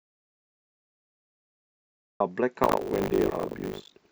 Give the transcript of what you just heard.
are blacked out when they are abused